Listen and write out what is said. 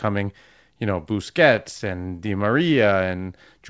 coming, you know, Busquets and Di Maria and